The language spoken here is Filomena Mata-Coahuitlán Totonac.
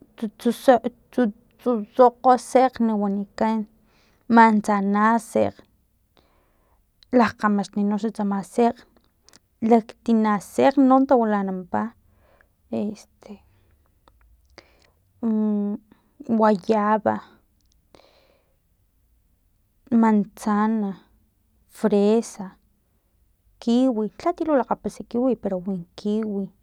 tsutsu tsutsukgosekg wanikan manzanasekg lakgamaxnin xa tsama sekgn liaktina sekg no tawilananpa este mmm huayaba manzana fresa kiwi lati lu lakgapasa kiwi pero kiwi